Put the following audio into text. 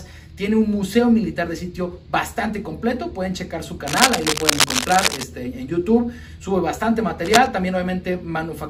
tiene un museo militar de sitio bastante completo, pueden checar su canal, ahí lo pueden encontrar este, en YouTube, sube bastante material, también obviamente manufactura,